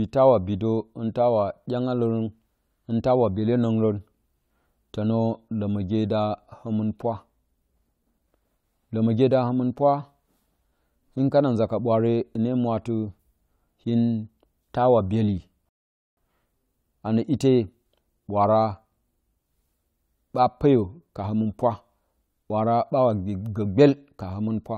tawa bidə hin tawa dyangulə hin tawa byenonerən tənə lomoge da həmina pwa loməge da həmɨn pwa hin kana nza ka ɓwaare hine mwatɨ hin tawa bueli anə ite bwaara ɓa peyə ka həmɨn pura bwaara ɓawa go gbyel ka həmɨnpwa